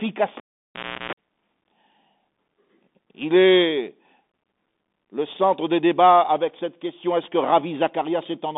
efficacité. Il est le centre des débats avec cette question est-ce que Ravi Zacharias est en